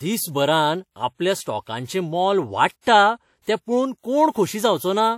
दिसभरांत आपल्या स्टॉकांचें मोल वाडत तें पळोवन कोण खोशी जावचो ना?